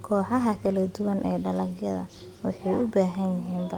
Kooxaha kala duwan ee dalagyada waxay u baahan yihiin